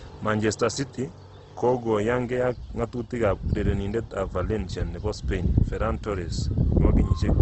Standard) Manchester City kokoyanke ak ngatutik ab urerenindet ab Valencia nebo Spain Ferran Torres,20.